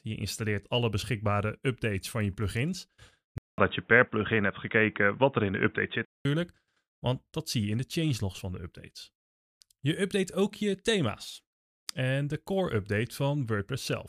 je installeert alle beschikbare updates van je plugins, nadat je per plugin hebt gekeken wat er in de update zit natuurlijk, want dat zie je in de changelogs van de updates. Je update ook je thema's en de core update van WordPress zelf.